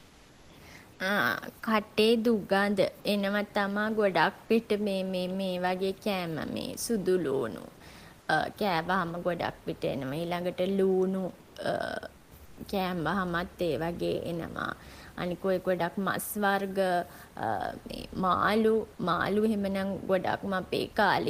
කටේ දුගඳ එනවා තමා ගොඩක් විට මේ වගේ කෑම. මේ සුදුළූණු කෑවහම ගොඩක් විට එනවා. ඊළඟට ළූණු කෑවහමත් ඒ වගේ එනවා. අනික ඔය ගොඩක් මස් වර්ග මේ මාළු මාළු එහෙම නම් ගොඩක්ම අපි එහෙම කාලා